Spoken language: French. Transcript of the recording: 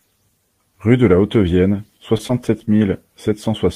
Rue de la Haute-Vienne, soixante-sept mille sept cent